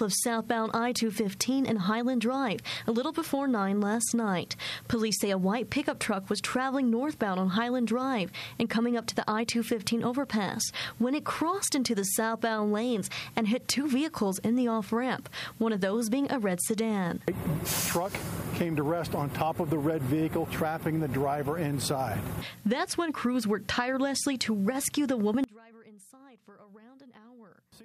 of southbound I 215 and Highland Drive a little before 9 last night. Police say a white pickup truck was traveling northbound on Highland Drive and coming up to the I 215 overpass when it crossed into the southbound lane lanes and hit two vehicles in the off ramp, one of those being a red sedan. A truck came to rest on top of the red vehicle, trapping the driver inside. That's when crews worked tirelessly to rescue the woman